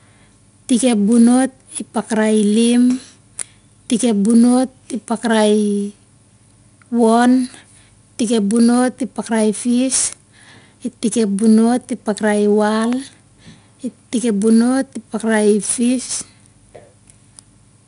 tik ep bonot ipakrai ilim, tik ep bonot ipakrai iwon tik ep bonot ipakrai i fis, itik, ep bonot ipakrai iwal, itik ep bonot ipakrai i fis,